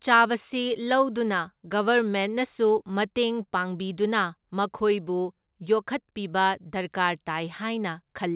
ꯈꯨꯗꯣꯡꯆꯥꯕꯁꯤ ꯂꯧꯗꯨꯅ ꯒꯚꯔꯃꯦꯟꯠꯅꯁꯨ ꯃꯇꯦꯡ ꯄꯥꯡꯕꯤꯗꯨꯅ ꯃꯈꯣꯏꯕꯨ ꯌꯣꯛꯈꯠꯄꯤꯕ ꯗꯔꯀꯥꯔ ꯇꯥꯏ ꯍꯥꯏꯅ ꯈꯜꯂꯤ꯫